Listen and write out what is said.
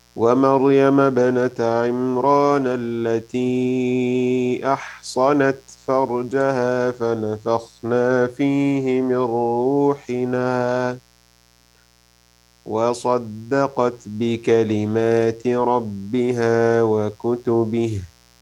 ومريم بنت عمران التي احصنت فرجها فنفخنا فيه من روحنا وصدقت بكلمات ربها وكتبه